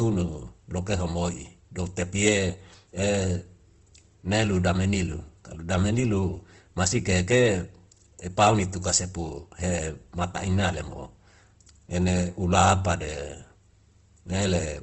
ihululu lok'e homoi dok tapi nelu dame nilu. Dame nilu masik keke epauni tu kasepu mata ina le mo ene ulapa de ne le